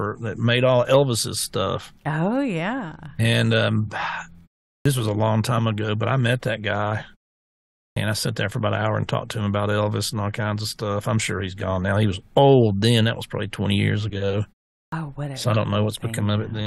for that made all Elvis's stuff. Oh yeah. And um, this was a long time ago, but I met that guy and I sat there for about an hour and talked to him about Elvis and all kinds of stuff. I'm sure he's gone now. He was old then. That was probably 20 years ago. Oh, what a So cool I don't know what's thing. become of it then.